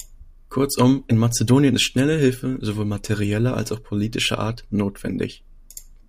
Kurzum, in Mazedonien ist schnelle Hilfe, sowohl materieller als auch politischer Art, notwendig.